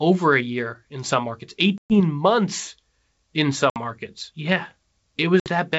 over a year in some markets, 18 months in some markets. Yeah, it was that